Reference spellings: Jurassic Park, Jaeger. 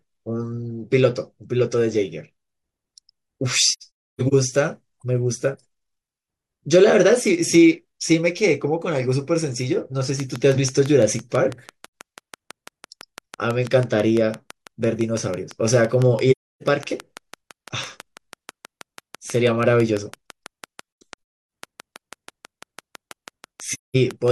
un piloto, un piloto de Jaeger. Uf, me gusta, me gusta. Yo la verdad sí, sí, sí me quedé como con algo súper sencillo. No sé si tú te has visto Jurassic Park. A mí me encantaría ver dinosaurios. O sea, como ir parque ah, sería maravilloso. Sí,